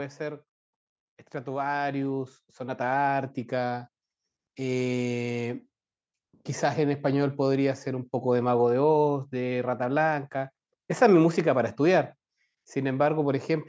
ser Stratovarius, Sonata Ártica, eh, quizás en español podría ser un poco de Mago de Oz, de Rata Blanca. Esa es mi música para estudiar. Sin embargo, por ejemplo,